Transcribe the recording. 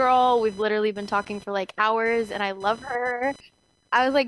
girl. We've literally been talking for like hours, and I love her. I was like,